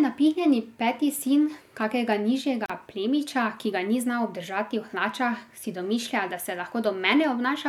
napihnjeni peti sin kakega nižjega plemiča, ki ga ni znal obdržati v hlačah, si domišlja, da se lahko do mene obnaša